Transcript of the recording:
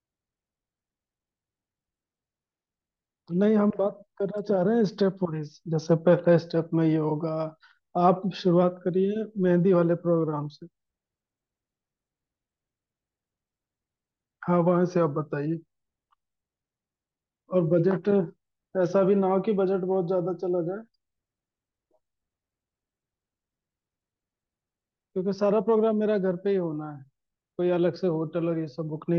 नहीं हम बात करना चाह रहे हैं स्टेप वाइज जैसे पहले स्टेप में ये होगा आप शुरुआत करिए मेहंदी वाले प्रोग्राम से हाँ वहां से आप बताइए और बजट ऐसा भी ना हो कि बजट बहुत ज्यादा चला जाए क्योंकि सारा प्रोग्राम मेरा घर पे ही होना है कोई अलग से होटल और ये सब बुक नहीं